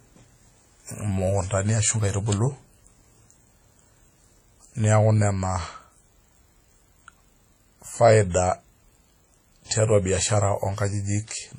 mukuntani ashu nkaitubulu, neeku nena faida tialo biashara onkajijik